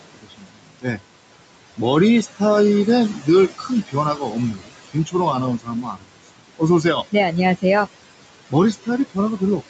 이러셨는데 머리 스타일에 늘 큰 변화가 없는 김초롱 아나운서 한번 알아보겠습니다. 어서 오세요. 네, 안녕하세요. 머리 스타일에 변화가 별로 없어요. 네.